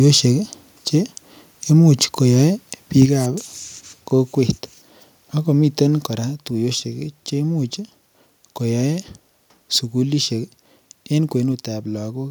tuyoshek kii che imuch koyoe bikab kokwet, ak komiten Koraa tuyoshek cheimuch koyoe sukulishek en kwenutab lokok